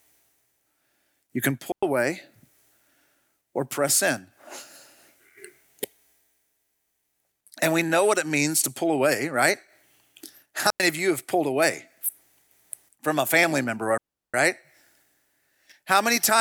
You can pull away or press in. And we know what it means to pull away, right? How many of you have pulled away from a family member or a right? How many times